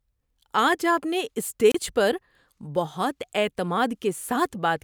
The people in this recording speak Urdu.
آج آپ نے اسٹیج پر بہت اعتماد کے ساتھ بات